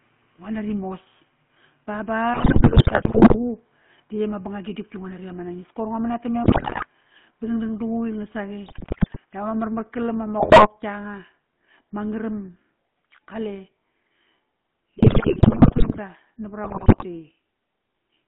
ngo nari mos. Baba ba vesa duququ, di ietk ama bangagi dopki ngo nari ama nangis. Koir ngo manatam memar ba dangdang duququ i nga saqe. Dav ama marmarkalam ama gok yanga, ma ngram, qale, iri marmar kalam da navarango roqote